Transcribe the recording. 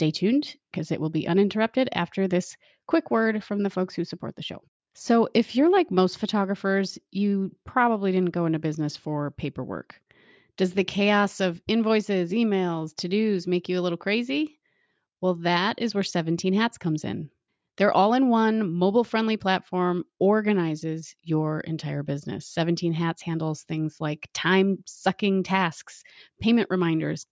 tuned because it will be uninterrupted after this quick word from the folks who support the show. So, if you're like most photographers, you probably didn't go into business for paperwork. Does the chaos of invoices, emails, to dos make you a little crazy? Well, that is where 17 Hats comes in. Their all in one mobile friendly platform organizes your entire business. 17 Hats handles things like time sucking tasks, payment reminders,